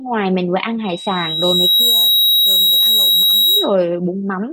ngoài mình vừa ăn hải sản đồ này kia Rồi mình được ăn lẩu mắm rồi bún mắm